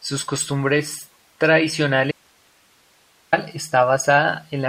Sus costumbres tradicionales, grupal está basada en la